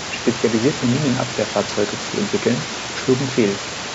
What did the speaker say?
spezialisierte Minenabwehrfahrzeuge zu entwickeln, schlugen fehl.